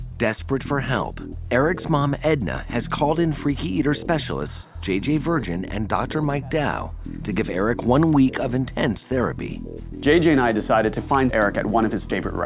Desperate for help, Eric's mom Edna has called in freaky eater specialists JJ Virgin and Dr. Mike Dow to give Eric one week of intense therapy. JJ and I decided to find Eric at one of his favorite